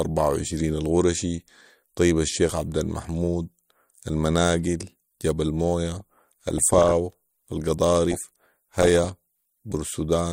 ،اربعه وعشرين القرشي ،طيبه الشيخ عبدالمحمود ،المناقل ، جبل مويه ،الفاو، القضارف ،هيا، بورتسودان